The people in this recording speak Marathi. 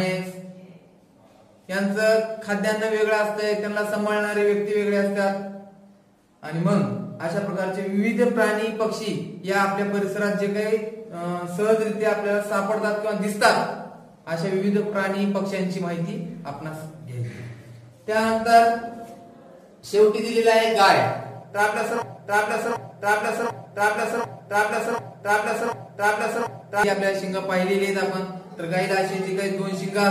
म्हैस यांचं खाद्यान्न वेगळं असतंय त्यांना सांभाळणारे व्यक्ती वेगळे असतात आणि मग अशा प्रकारचे विविध प्राणी पक्षी या आपल्या परिसरात जे काही सहजरित्या आपल्याला सापडतात किंवा दिसतात अशा विविध प्राणी पक्ष्यांची माहिती आपणास घ्यायची त्यानंतर शेवटी दिलेला आहे गाय तर आपल्या सर्वांना आपल्याला शिंगा पाहिलेली आहेत आपण तर गाई अशी जी काही दोन शिंगा